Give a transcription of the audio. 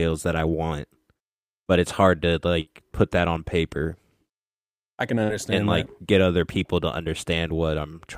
that I want. But it's hard to like put that on paper. I can understand and like get other people to understand what I'm